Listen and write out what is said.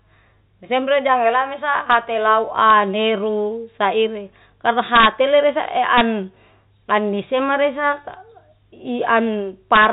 Semre rejangla mesa hatelau ane ru saire karena hatelere saean an nisemaresam ka in an